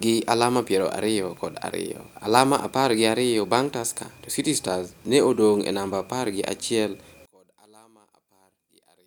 gi alama piero ariyo kod ariyo, alama apar gi ariyo bang' Tusker to City Stars ne odong' e namba apar gi achiel kod alama apar gi